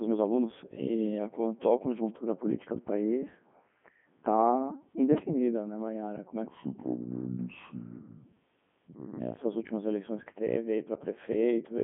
os meus alunos e a co- atual conjuntura política do país tá indefinida, né, Mayara? Como é que você tá vendo esse, eh, essas últimas eleições que teve aí para prefeito,